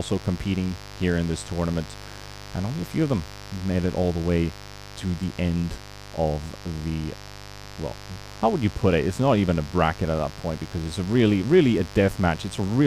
also competing here in this tournament, and only a few of them made it all the way to the end of the well, how would you put it? It's not even a bracket at that point because it's a really, really a death match. It's a real